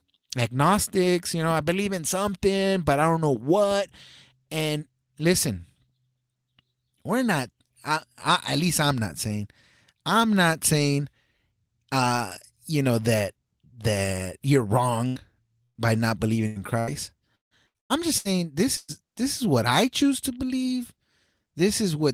Agnostics, you know, I believe in something, but I don't know what. And listen, we're not, I, I, at least I'm not saying, I'm not saying, uh, you know, that, that you're wrong by not believing in Christ. I'm just saying this is this is what I choose to believe. This is what's